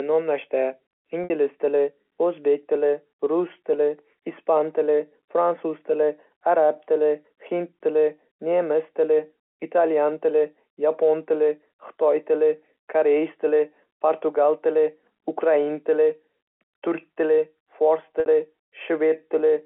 nomlashda: ingliz tili, o'zbek tili, rus tili, ispan tili, fransuz tili, arab tili, hind tili, nemis tili, italyan tili, yapon tili, xitoy tili, koreys tili, portugal tili, ukrain tili, turk tili, fors tili, shved tili